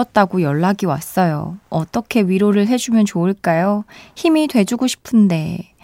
울었다고 연락이 왔어요. 어떻게 위로를 해주면 좋을까요? 힘이 돼주고 싶은데.